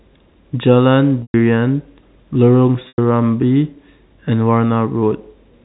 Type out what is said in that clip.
Jalan Durian Lorong Serambi and Warna Road